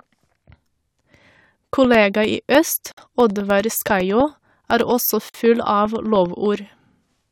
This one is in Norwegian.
Kollega i øst, Oddvar Skaiaa, er også full av lovord.